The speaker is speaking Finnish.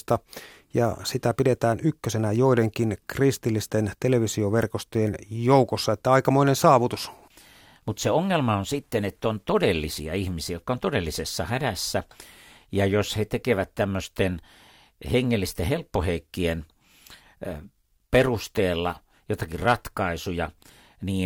ja sitä pidetään ykkösenä joidenkin kristillisten televisioverkostojen joukossa, että aikamoinen saavutus. Mutta se ongelma on sitten, että on todellisia ihmisiä, jotka on todellisessa hädässä ja jos he tekevät tämmöisten hengellisten helppoheikkien perusteella jotakin ratkaisuja, niin